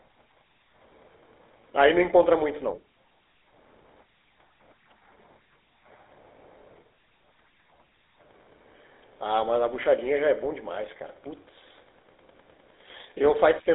Aí não encontra muito, não. Ah, mas a buchadinha já é bom demais, cara. Putz. Eu faz tempo